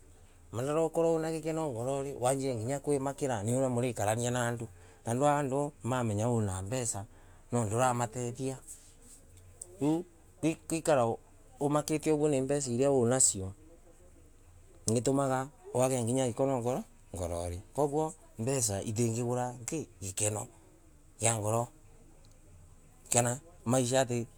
na ukorwe wina gikeno ngorori nginya ukaimakira uria urakara na andu tondu mamenya wina mbesa na ndura matethia riu gwkana amakitue uguo ni mbesa winasio niatumaga wage gikeno mbesa